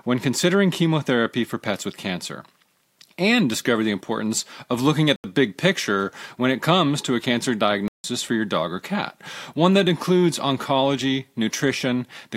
when considering chemotherapy for pets with cancer. And discover the importance of looking at the big picture when it comes to a cancer diagnosis for your dog or cat. One that includes oncology, nutrition, the